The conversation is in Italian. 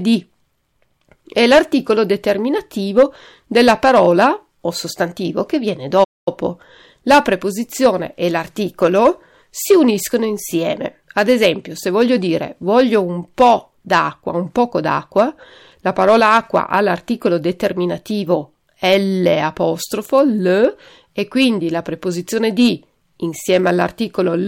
di è l'articolo determinativo della parola o sostantivo che viene dopo. La preposizione e l'articolo si uniscono insieme. Ad esempio, se voglio dire voglio un po' d'acqua, un poco d'acqua, la parola acqua ha l'articolo determinativo L apostrofo L e quindi la preposizione di insieme all'articolo